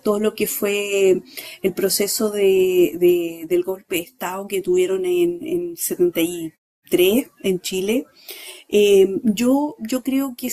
todo lo que fue el proceso de, de- del golpe de Estado que tuvieron en, en 73 tres en Chile. Eh, yo, yo creo que